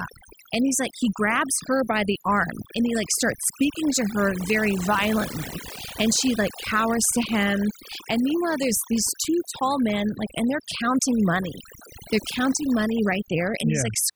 up and he's like, he grabs her by the arm and he like starts speaking to her very violently. And she like cowers to him. And meanwhile, there's these two tall men, like, and they're counting money. They're counting money right there. And he's like